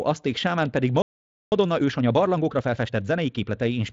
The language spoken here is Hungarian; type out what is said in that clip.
azték sámán pedig Madonna ősanya barlangokra felfestett zenei képletei